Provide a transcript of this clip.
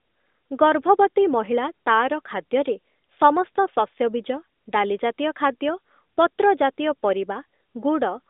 ଗର୍ଭବତୀ ମହିଳା ତା'ର ଖାଦ୍ୟରେ ସମସ୍ତ ଶସ୍ୟବୀଜ, ଡାଲିଜାତୀୟ ଖାଦ୍ୟ, ପତ୍ରଜାତୀୟ ପରିବା, ଗୁଡ଼